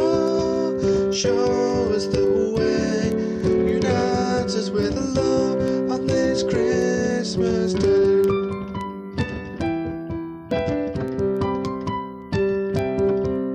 star, show us the way, unite us with love on this Christmas day.